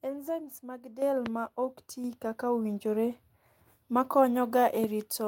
enzymes mag del ma ok tii kaka owinjore ma konyo ga e rito